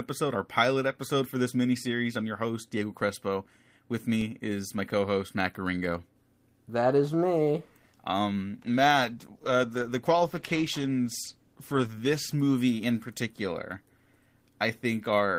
episode, our pilot episode for this mini series. I'm your host, Diego Crespo. With me is my co-host Matt Garingo. That is me. Um, Matt, uh, the the qualifications for this movie in particular, I think are